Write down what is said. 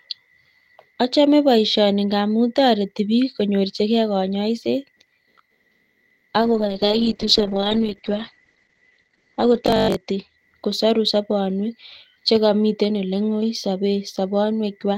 Achome boisioni ngamu toreti biik konyorchigei kanyoiset, ago goigoitu sobonwek chwa. Agotoreti kosoru sobonwek chegamite oleng'ui sobe sobonwek chwa,